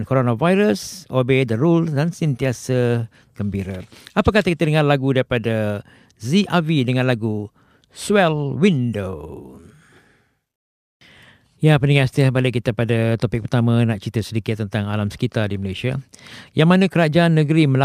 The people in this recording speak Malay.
coronavirus, obey the rules dan sentiasa gembira. Apa kata kita dengar lagu daripada ZRV dengan lagu Swell Window. Ya, pendengar setia balik kita pada topik pertama nak cerita sedikit tentang alam sekitar di Malaysia. Yang mana kerajaan negeri